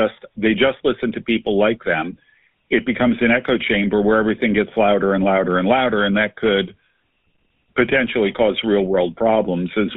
just they just listen to people like them it becomes an echo chamber where everything gets louder and louder and louder and that could potentially cause real world problems as